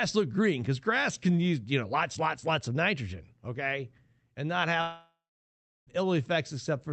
look green because grass can use, you know, lots, lots, lots of nitrogen, okay? And not have Ill effects except for